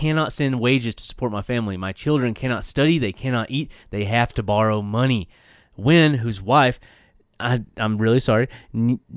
cannot send wages to support my family. My children cannot study, they cannot eat, they have to borrow money. Win, whose wife I, I'm really sorry, N-